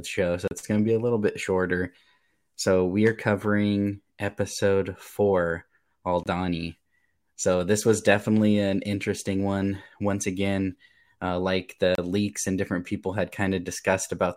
show, so it's going to be a little bit shorter. So we are covering episode four, Aldhani, so this was definitely an interesting one. Once again, uh, like the leaks and different people had kind of discussed about